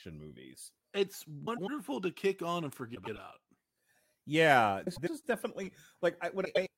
movies. It's wonderful to kick on and forget about. Yeah, this is definitely like I, when I,